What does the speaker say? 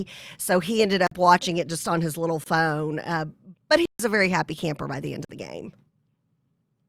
So he ended up watching it just on his little phone. Uh, but he was a very happy camper by the end the game